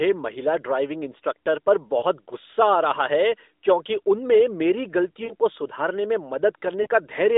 महिला driving instructor पर बहुत गुस्सा आ रहा है क्योंकि उनमें मेरी गलतियों को सुधारने में मदद करने का धैर्य